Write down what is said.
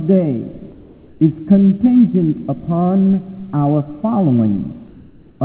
today is contingent upon our following